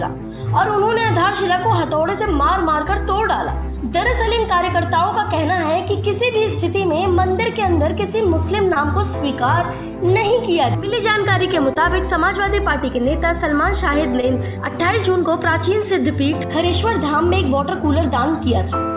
और उन्होंने आधारशिला को हथौड़े से मार मार कर तोड़ डाला दरअसल इन कार्यकर्ताओं का कहना है कि किसी भी स्थिति में मंदिर के अंदर किसी मुस्लिम नाम को स्वीकार नहीं किया मिली जानकारी के मुताबिक समाजवादी पार्टी के नेता सलमान शाहिद ने 28 जून को प्राचीन सिद्धपीठ खरेश्वर धाम में एक वाटर कूलर दान किया था